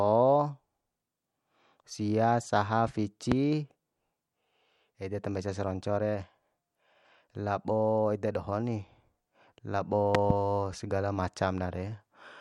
sia saha fici ede tambeca saronco re labo ede doho ni labo sgal macam nare